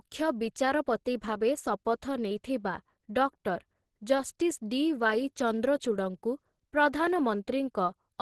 ମୁଖ୍ୟ ବିଚାରପତି ଭାବେ ଶପଥ ନେଇଥିବା ଡକ୍ଟର୍ ଜଷ୍ଟିସ ଡି.ୱାଇ. ଚନ୍ଦ୍ରଚୂଡ଼ଙ୍କୁ ପ୍ରଧାନମନ୍ତ୍ରୀଙ୍କ